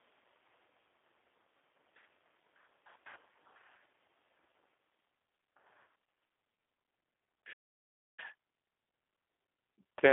对，